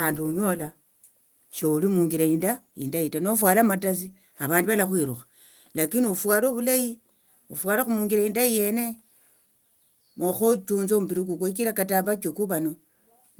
khandi onyola sholi munjira inda indayi ta nofuala amatasi avandu valakhwirukha lakini ofwale ovulayi ofwalekhu munjira indayi yene mokhotunze omumbiri kukwo shichira kata avachukuu vano